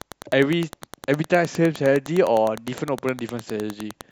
every every time same strategy or different opponent different strategy